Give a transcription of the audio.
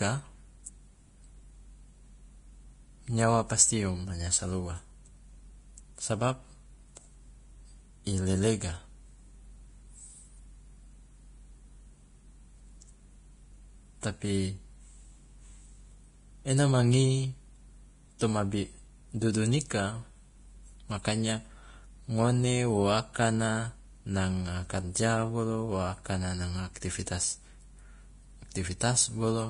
nyawa pasti wo manyasal ua, sabab i lelega. Tapi ena ma ngi toma bi- dudunika makanya ngone wo akana nanga karja bolo, wo akana nanga aktivitas aktivitas bolo